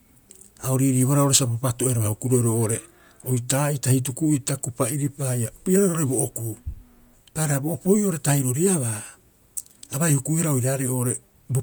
a o riiriibohara sa bo papato'eraba hukuroe roo'ore oitaa'ita, hituku'ita, kupa'iripa haia opii'a roira roo'ore bo okuu. Eipaareha bo opoi'oo oo'ore tahiroriabaa a bai hukuihara oiraarei oo'ore bo